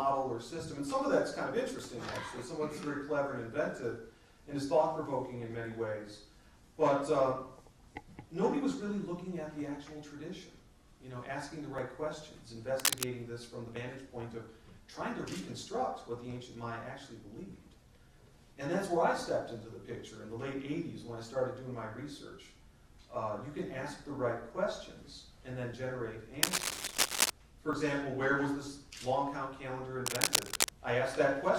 model or system. And some of that's kind of interesting, actually. Some of it's very clever and inventive and is thought-provoking in many ways. But uh, nobody was really looking at the actual tradition, you know, asking the right questions, investigating this from the vantage point of trying to reconstruct what the ancient Maya actually believed. And that's where I stepped into the picture in the late 80s when I started doing my research. Uh, you can ask the right questions and then generate answers. For example, where was this long count calendar invented? I asked that